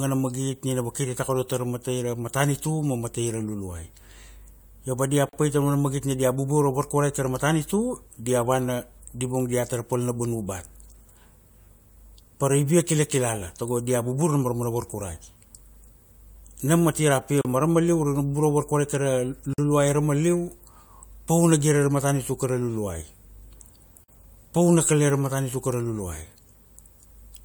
mangana magit nina wakir i takodo tara matai ra matanitu ma matai ra luluai. io ba dia pait ra mana magit nina dia bubur ra warkurai kai ra matanitu dia vana, di vung diat ta ra palnabanubat pa ra ivia kilakilala tago dia bubur nam ra mana warkurai. nam a ti ra pia ma arama liu una bubur ra warkurai kai ra luluai arama liu, pauna gire ra matanitu kai ra luluai. pauna kale ra matanitu kai ra luluai.